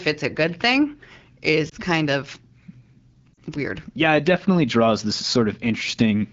it's a good thing, is kind of weird. Yeah, it definitely draws this sort of interesting